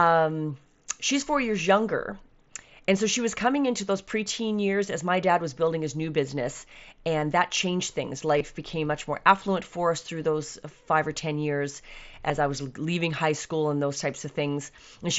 Um, she's four years younger. And so she was coming into those preteen years as my dad was building his new business, and that changed things. Life became much more affluent for us through those five or 10 years as I was leaving high school and those types of things. And she